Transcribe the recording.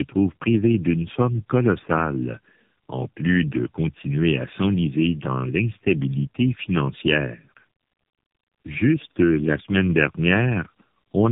retrouve privée d'une somme colossale, en plus de continuer à s'enliser dans l'instabilité financière. Juste la semaine dernière, on